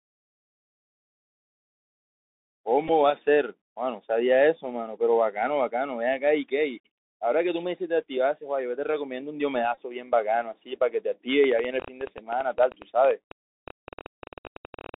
¿Cómo va a ser? Bueno, sabía eso, mano, pero bacano, bacano. Ven acá y qué. Y ahora que tú me dices te activaste, guay, yo te recomiendo un diomedazo bien bacano, así, para que te active. Ya viene el fin de semana, tal, tú sabes.